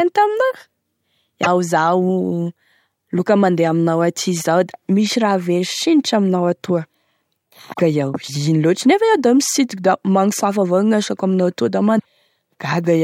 tamina, iaho zao loka mandeha aminao aty zao da misy raha very signitry aminao atoa, gaga iaho sh ino lotry nefa iaho da misidiky da magnosafa avao gn'asako aminao atoa da mandeha, gaga